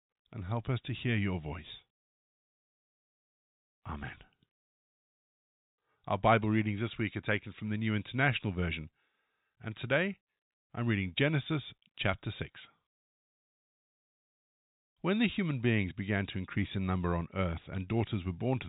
And help us to hear your voice. Amen. Our Bible readings this week are taken from the New International Version, and today I'm reading Genesis chapter 6. When the human beings began to increase in number on earth and daughters were born to